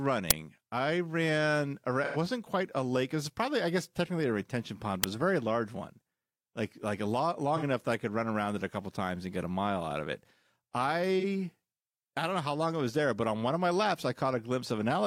running. I ran. it wasn't quite a lake. It was probably, I guess, technically a retention pond. It was a very large one, like like a lot long enough that I could run around it a couple times and get a mile out of it. I I don't know how long it was there, but on one of my laps, I caught a glimpse of an